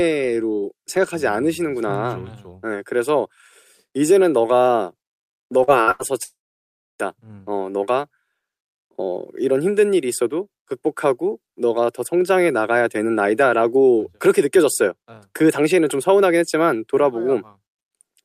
어린애로 생각하지 음, 않으시는구나. 그렇죠, 그렇죠. 네, 그래서 이제는 너가 너가 알아서 나이다. 음. 어, 너가 어, 이런 힘든 일이 있어도 극복하고 너가 더 성장해 나가야 되는 나이다라고 맞아요. 그렇게 느껴졌어요. 네. 그 당시에는 좀 서운하긴 했지만 돌아보고 아,